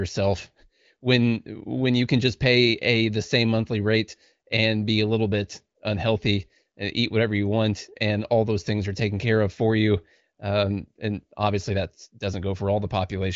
yourself when when you can just pay a the same monthly rate and be a little bit unhealthy and uh, eat whatever you want and all those things are taken care of for you um, and obviously that doesn't go for all the population